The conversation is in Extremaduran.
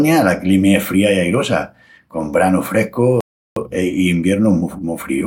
la climi es fría i airosa, con branus frescus e... i iviernus mu fríus.